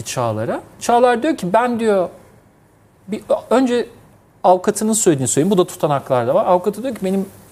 Çağlar'a. Çağlar diyor ki ben diyor bir, önce avukatının söylediğini söyleyeyim. Bu da tutanaklarda var. Avukatı diyor ki benim